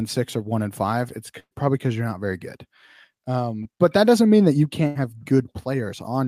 and 6 or 1 and 5. It's probably because you're not very good. Um, but that doesn't mean that you can't have good players on